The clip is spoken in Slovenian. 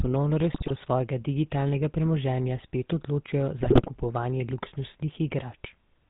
ponovno rastjo svojega digitalnega premoženja spet odločajo za nakupovanje luksuznih igrač.